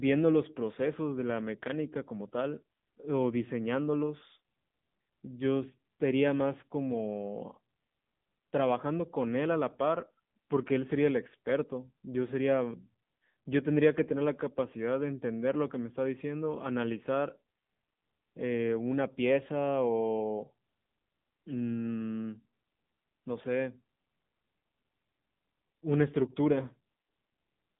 viendo los procesos de la mecánica como tal o diseñándolos. Yo estaría más como trabajando con él a la par porque él sería el experto. Yo sería Yo tendría que tener la capacidad de entender lo que me está diciendo, analizar eh, una pieza o, mm, no sé, una estructura.